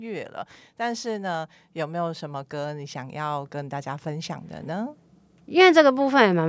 乐了。但是呢，有没有什么歌你想要跟大家分享的呢？因为这个部分也蛮